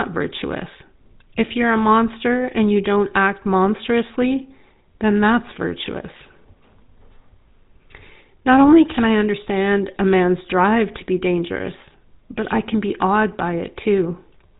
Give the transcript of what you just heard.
virtuous. If you're a monster and you don't act monstrously, then that's virtuous. Not only can I understand a man's drive to be dangerous, but I can be awed by it too.